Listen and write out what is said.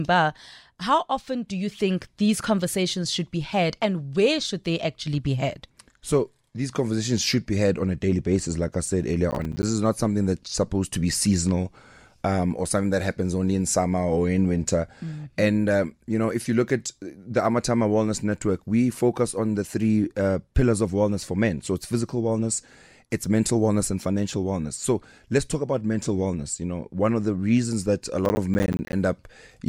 Mbah, how often do you think these conversations should be had, and where should they actually be had? So these conversations should be had on a daily basis, like I said earlier on. This is not something that's supposed to be seasonal. Um, or something that happens only in summer or in winter. Mm. And, um, you know, if you look at the Amatyma Wellness Network, we focus on the three uh, pillars of wellness for men. So it's physical wellness, it's mental wellness and financial wellness. So let's talk about mental wellness. You know, one of the reasons that a lot of men end up, you